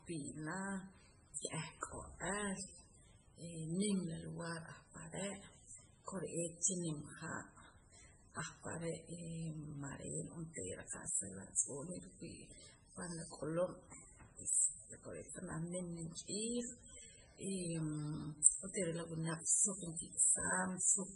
korpiim la k'eh k'o'eel eh nim la lugar ahpare' kore'eet chi nim ha' ahpare' ee nareen onteera la qa'sa tz'oo' nriwii' pan la k'ulub' pues kore'eet janaj nim nimq'iij eem onteera la winaq suq nkik'saam suq